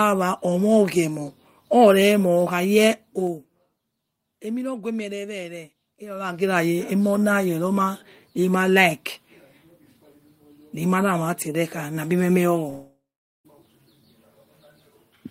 luwa omoghuomo oya ye oli enitu ghume wowers oma la yeroma enalike lina ra miti rakha labine me yowo